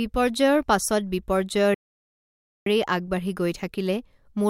বিপৰ্যয়ৰ পাছত বিপৰ্যয়ৰেই আগবাঢ়ি গৈ থাকিলে